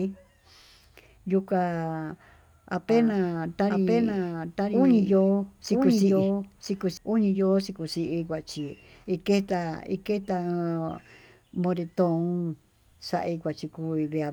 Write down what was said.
hí yuká apena taí uni yo'ó xhiko xhíí, uni yo'ó xhikoxi kuachi iketá iketá moretón xaí kuachikuu